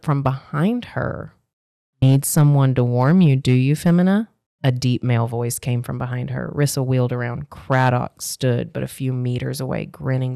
from behind her, need someone to warm you, do you, Femina? A deep male voice came from behind her. Rissa wheeled around. Craddock stood but a few meters away, grinning